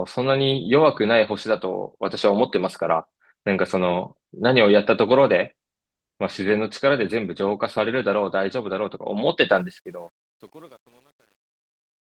そんなに弱くない星だと私は思ってますから、なんかその、何をやったところで、まあ、自然の力で全部浄化されるだろう、大丈夫だろうとか思ってたんですけど、ところがその中で